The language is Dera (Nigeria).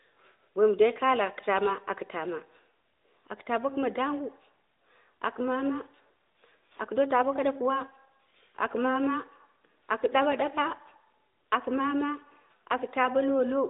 boim dai ka ala aku taama, aku taama, aka taa bo kɨm e danggu, aki mama aku do taa bo kaɗe puwa, aki mama, aku ɗaɓa dapa, aku mama, aku taha lolo,